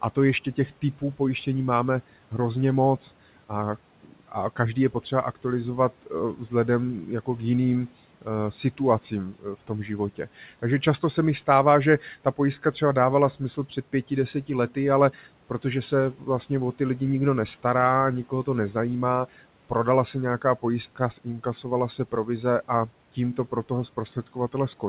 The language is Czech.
A to ještě těch typů pojištění máme hrozně moc a a každý je potřeba aktualizovat eh, vzhledem jako k jiným eh, situacím eh, v tom životě. Takže často se mi stává, že ta pojistka třeba dávala smysl před pěti, deseti lety, ale protože se vlastně o ty lidi nikdo nestará, nikoho to nezajímá, prodala se nějaká pojistka, zinkasovala se provize a tím to pro toho zprostředkovatele